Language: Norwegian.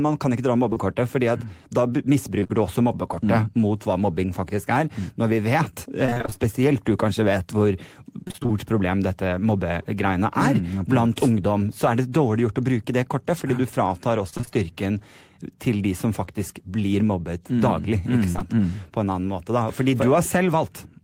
man kan ikke dra mobbekortet, fordi at da misbruker du også mobbekortet mot hva mobbing faktisk er, når vi vet, eh, og spesielt du kanskje vet hvor stort problem dette mobbegreiene er blant ungdom, så er det dårlig gjort å bruke det kortet, fordi du fratar også styrken til de som faktisk blir mobbet daglig, ikke sant? På en annen måte, da. Fordi du har selv valgt.